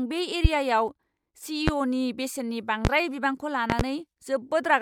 बे एरियायाव सी.ई.अ'.नि बेसेननि बांद्राय बिबांखौ लानानै जोबोद